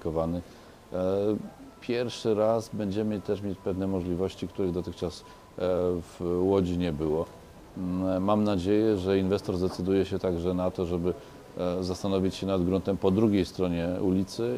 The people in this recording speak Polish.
skomplikowany pierwszy raz będziemy też mieć pewne możliwości, których dotychczas e, w Łodzi nie było. Mm, mam nadzieję, że inwestor zdecyduje się także na to, żeby e, zastanowić się nad gruntem po drugiej stronie ulicy